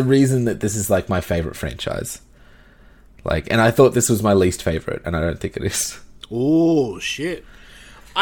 reason that this is like my favorite franchise. Like, and I thought this was my least favorite, and I don't think it is. Oh shit! I